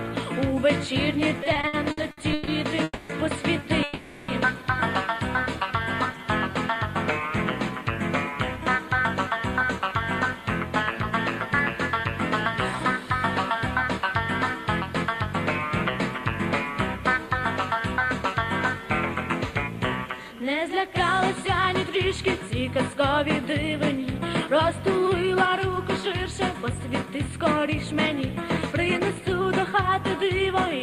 у вечірній темноті ти посвіти. Не злякалися ні трішки ці казкові дивині, розтулила руку ширше, посвіти скоріш мені диво і